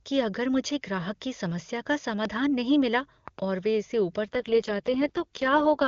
कि अगर मुझे ग्राहक की समस्या का समाधान नहीं मिला और वे इसे ऊपर तक ले जाते हैं तो क्या होगा।